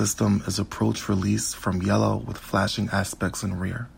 system is approach release from yellow with flashing aspects in rear.